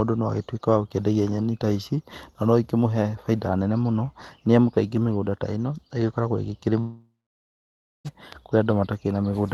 mũndũ noagĩtwĩke wa gũkĩendagia nyeni ta ici na noikĩmũhe baida nene mũno, nĩamu kaingĩ mĩgunda ta ĩno ĩgĩkoragwo ĩgĩkĩrĩmwo kũrĩa andũ matarĩ na mĩgũnda